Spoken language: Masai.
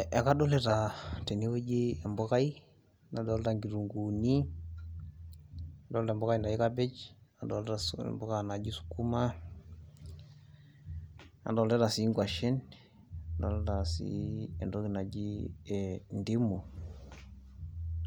ekadolita tene wueji empukaj nadolita nkitunkuuni, nadolta empukai naji kabej, nadolta empukai naji Sukima, nadoolta sii nkwashen, naadolta sii entoki naji ndimu,